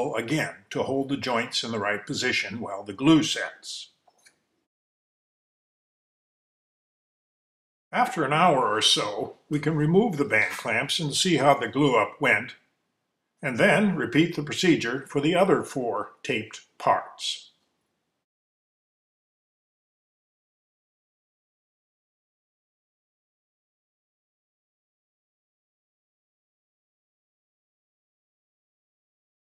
again to hold the joints in the right position while the glue sets. After an hour or so, we can remove the band clamps and see how the glue up went, and then repeat the procedure for the other four taped parts.